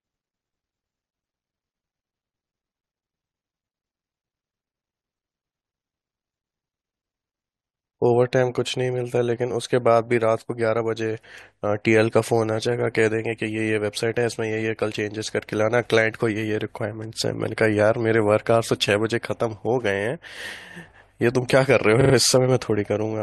over time कुछ नहीं मिलता लेकिन उसके बाद भी रात को ग्यारह बजे टीएल का फ़ोन आ जाएगा कह देंगे कि ये ये वेबसाइट है इसमें ये ये कल चेंजेस करके लाना क्लाइंट को ये ये रिक्वायरमेंट्स हैं मैंने कहा यार मेरे वर्क आवर्स तो छः बजे ख़त्म हो गए हैं ये तुम क्या कर रहे हो इस समय मैं थोड़ी करूँगा